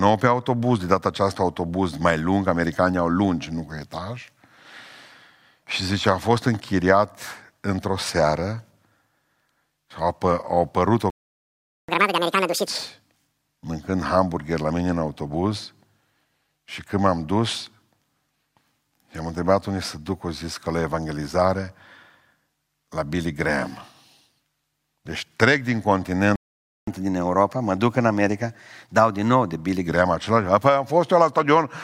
nou pe autobuz, de data aceasta autobuz mai lung, americanii au lungi, nu cu etaj. Și zice, am fost închiriat într-o seară, au, apă, au apărut o grămadă de americană dușiți mâncând hamburger la mine în autobuz și când m-am dus, i-am întrebat unde să duc, o zis că la evangelizare, la Billy Graham. Deci trec din continent, din Europa, mă duc în America, dau din nou de Billy Graham același. Apoi am fost eu la stadion,